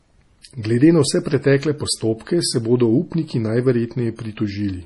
Glede na vse pretekle postopke se bodo upniki najverjetneje pritožili.